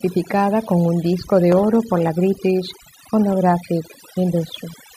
certificada con un disco de oro por la British Phonographic Industry.